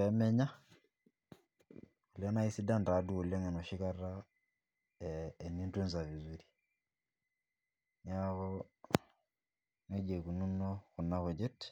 peyie menya olee naa kisidan duo ol ng enoshi kata ee tunza vizuri neeku neijia eikunono Kuna kujit